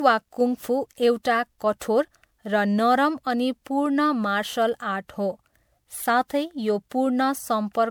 वा कुङ्गफू, एउटा कठोर र नरम अनि पूर्ण मार्सल आर्ट हो, साथै यो पूर्ण सम्पर्क